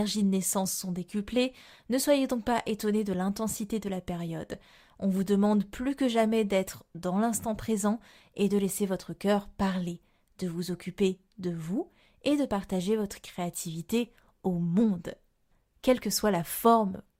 de naissance sont décuplées, ne soyez donc pas étonnés de l'intensité de la période. On vous demande plus que jamais d'être dans l'instant présent et de laisser votre cœur parler, de vous occuper de vous et de partager votre créativité au monde, quelle que soit la forme